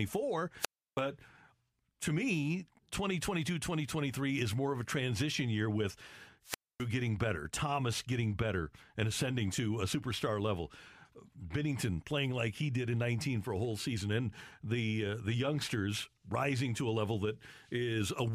24, but to me, 2022 2023 is more of a transition year with getting better, Thomas getting better, and ascending to a superstar level. Binnington playing like he did in 19 for a whole season, and the uh, the youngsters rising to a level that is a